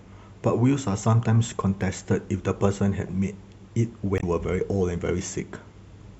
but wills are sometimes contested if the person had made it when were very old and very sick